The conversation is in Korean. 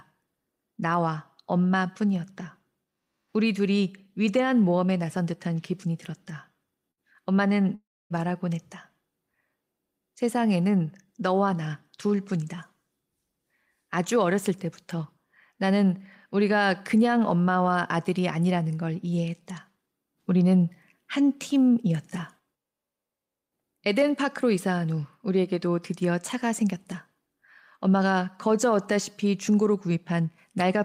나와 엄마뿐이었다. 우리 둘이 위대한 모험에 나선 듯한 기분이 들었다. 엄마는 말하곤 했다. 세상에는 너와 나 둘 뿐이다. 아주 어렸을 때부터 나는 우리가 그냥 엄마와 아들이 아니라는 걸 이해했다. 우리는 한 팀이었다. 에덴파크로 이사한 후 우리에게도 드디어 차가 생겼다. 엄마가 거저 얻다시피 중고로 구입한 낡아